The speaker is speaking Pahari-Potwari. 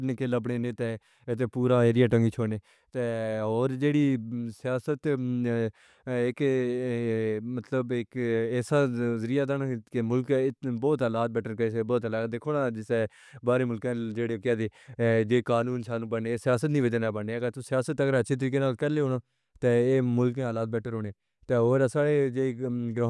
کٹھے کرݨ تے علاقے تے کنٹرول کرݨ تک محدود ہووے۔ اصل وچ سیاست ایسا ذریعہ ہووے جیہڑا ملک دے حالات سنوارے۔ ݙیکھو جیویں ٻاہر دے ملکاں وچ قانون دی حکمرانی ہوندی اے، سیاست نہیں۔ جے سیاست چنگے طریقے نال کیتی ونڄے تے ملک دے حالات بہتر تھی سڳدن۔ ایہو جہی سیاست